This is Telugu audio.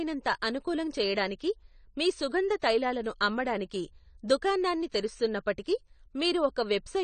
వీలైనంత అనుకూలం చేయడానికి, మీ సుగంధ తైలాలను అమ్మడానికి దుకాణాన్ని తెరుస్తున్నప్పటికీ మీరు ఒక వెబ్సైట్ను